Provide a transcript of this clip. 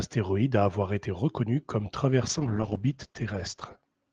astéroïde à avoir été reconnu comme traversant l'orbite terrestre.